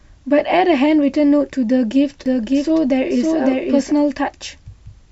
but add a handwritten note to the gift so there is a personal touch